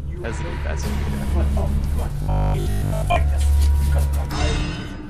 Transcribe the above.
as an investigator. oh, come on, buddy, HJ, you gotta fight this!